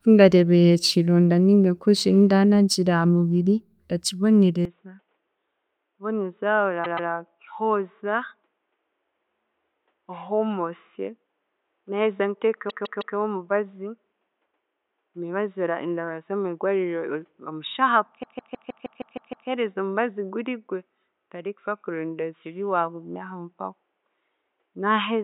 Kundareeba ekironda ninga enkojo ei nda naagira aha mubiri ndagibonereza, boneza, orahooza, ohoomoose, naaheza ntenkeho omubazi, emibazi ora- ndaza omwigwariro omushaho akuheereze omubazi guri gwe otari kufa kurondooza ebi waabona aho mpaho, naaheza